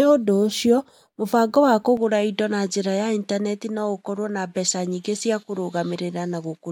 ũndũ ũcio, mũbango wa kũgũra indo na njĩra ya Intaneti no ũkorũo na mbeca nyingĩ cia kũrũgamĩrĩra na gũkũria